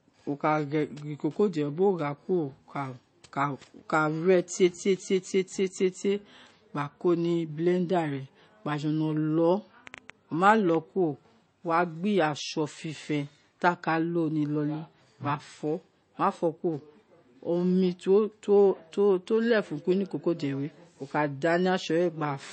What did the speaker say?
wo ka gha ikosodie wo ma gha suro wo ka re bietietie gbo ko ni blendei rẹi gba jolo lo wo malo isuro gba gba eso fifen ti aka lo ni luoli gba fọ wo mafo kuro omi ti wo lefun ni iko kodie we wo ka da ni eso gba